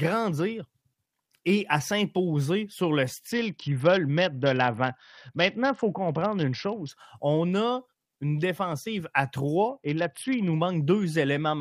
grandir et à s'imposer sur le style qu'ils veulent mettre de l'avant. Maintenant, il faut comprendre une chose. On a une défensive à trois et là-dessus, il nous manque deux éléments